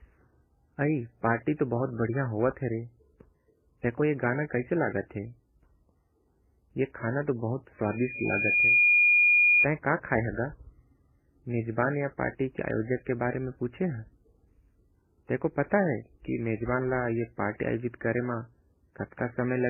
भाई पार्टी तो बहुत बढ़िया होवत हवे गाना भी बढ़िया लगत। हवे खाना भी बहुत स्वादिष्ट बने हवे ते कुछ खाये हाँ। गा मेजबान या पार्टी के आयोजक के बारे में पता है। के पार्टी आयोजन में कितना समय लगे